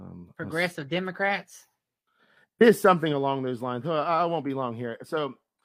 Um, Progressive Democrats. There's something along those lines. I won't be long here. So